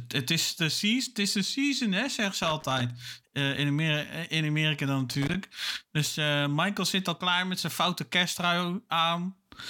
het, is de season, het is de season, hè, zeggen ze altijd. Eh, eh, in, Amerika, dan natuurlijk. Dus Michael zit al klaar met zijn foute kersttrui aan.